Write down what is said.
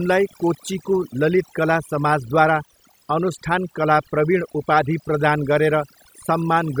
उनलाई कोच्चीको ललित कला समाजद्वारा अनुष्ठान कला प्रविण उपाधि प्रदान गरेर सम्मान